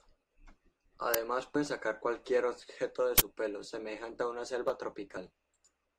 Además puede sacar cualquier objeto de su pelo, semejante a una selva tropical.